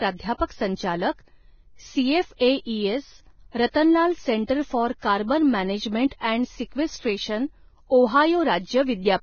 प्राध्यापक संचालक CFAES Ratan Lal centre for carbon management and sequestration, Ohio राज्य विद्यापीठ